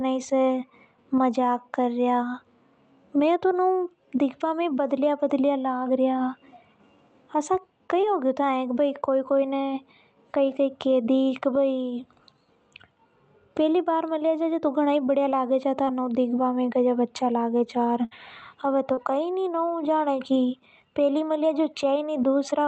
ही था मजाक के रिया। कोई कोई न कई कई तो नि के दी नि था से। पहले तो घणा ज्यादा बढ़िया था। पर पता नि अब